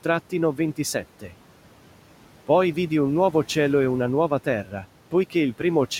1-27. Poi vidi un nuovo cielo e una nuova terra, poiché il primo